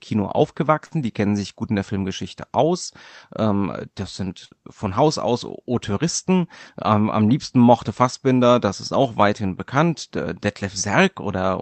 Kino aufgewachsen, die kennen sich gut in der Filmgeschichte aus. Ähm, das sind von Haus aus Autoristen. Ähm, am liebsten mochte Fassbinder, das ist auch weithin bekannt, Detlef Serk oder,